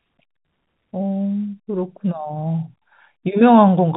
어, 그렇구나. 유명한 건가